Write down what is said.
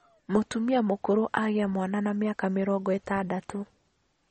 Mũtumia mũkũrũ agĩa mwana na mĩaka mĩrongo itandatũ